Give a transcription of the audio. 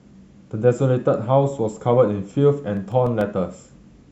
the desolated house was covered in filth and torn letters